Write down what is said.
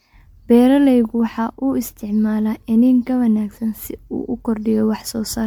Beeralaygu waxa uu isticmaalaa iniin ka wanaagsan si uu u kordhiyo wax soo